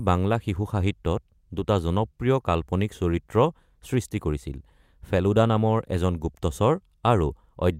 বাংলা শিশু সাহিত্যত দুটা জনপ্ৰিয় কাল্পনিক চৰিত্ৰ সৃষ্টি কৰিছিল; ফেলুডা নামৰ এজন গুপ্তচৰ আৰু